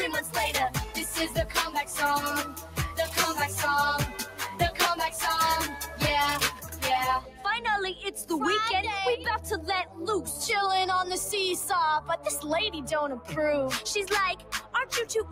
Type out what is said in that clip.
the seesaw, but this lady don't approve. She's like, aren't you too